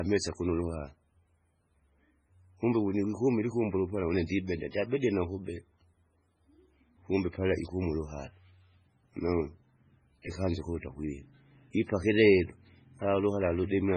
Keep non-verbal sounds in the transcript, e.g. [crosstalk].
kuno uluva. Kumbe wunuwikumili ikumbulu pala une ndibene ndyabedie nakube kumbe pala ikumu uluhara unaona? ndikanza ukuuta kwilima ipaka ilelo [hesitation] uruhara ludimira